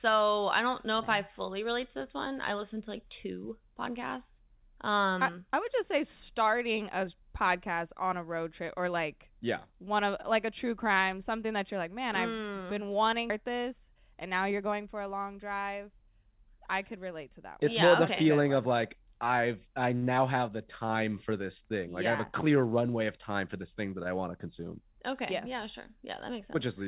So I don't know if I fully relate to this one. I listened to like two podcasts. Um, I, I, would just say starting a podcast on a road trip or like yeah one of like a true crime something that you're like man I've mm. been wanting start this and now you're going for a long drive. I could relate to that. One. It's yeah, more the okay. feeling of like I've I now have the time for this thing. Like yeah. I have a clear runway of time for this thing that I want to consume. Okay. Yes. Yeah. Sure. Yeah, that makes sense. Which is the